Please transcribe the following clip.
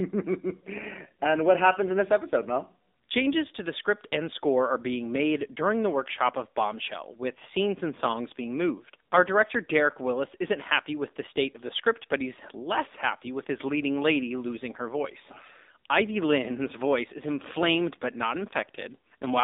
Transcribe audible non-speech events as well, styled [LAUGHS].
do. [LAUGHS] and what happens in this episode, Mo? Changes to the script and score are being made during the workshop of Bombshell, with scenes and songs being moved. Our director, Derek Wills, isn't happy with the state of the script, but he's less happy with his leading lady losing her voice. Ivy Lynn's voice is inflamed but not infected, and while